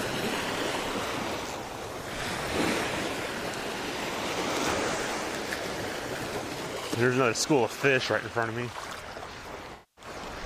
There's another school of fish right in front of me.